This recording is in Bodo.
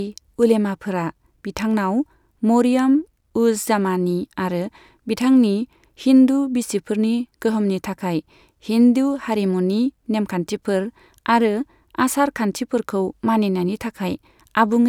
उलेमाफोरा बिथांनाव मरियाम उज जामानी आरो बिथांनि हिन्दु बिसिफोरनि गोहोमनि थाखाय हिन्दु हारिमुनि नेमखान्थिफोर आरो आसार खान्थिफोरखौ मानिनायनि थाखाय आबुङै